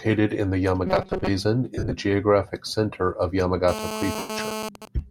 located in the Yamagata Basin in the geographic center of Yamagata Prefecture.